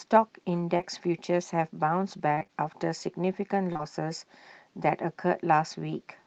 stock index futures have bounced back after significant losses that occurred last week